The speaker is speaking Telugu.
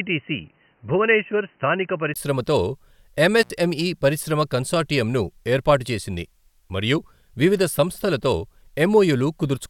సిటిటిసి, భువనేశ్వర్ స్థానిక పరిశ్రమతో ఎంఎస్ఎంఈ పరిశ్రమ కన్సార్టియంను ఏర్పాటు చేసింది మరియు వివిధ సంస్థలతో ఎంఓయులు కుదుర్చుకుంది.